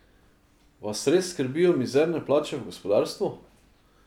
Vas res skrbijo mizerne plače v gospodarstvu?